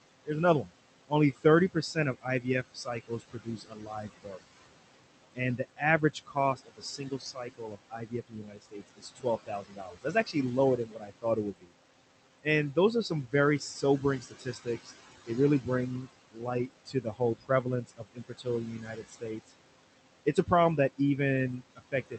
Here's another one. Only 30% of IVF cycles produce a live birth. And the average cost of a single cycle of IVF in the United States is $12,000. That's actually lower than what I thought it would be. And those are some very sobering statistics. They really bring light to the whole prevalence of infertility in the United States. It's a problem that even affected me.